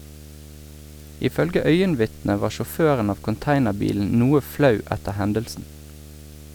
Ifølge øyenvitnet var sjåføren av containerbilen noe flau etter hendelsen.